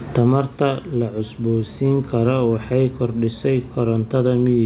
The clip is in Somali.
Tamarta la cusboonaysiin karo waxay kordhisay korontada miyiga.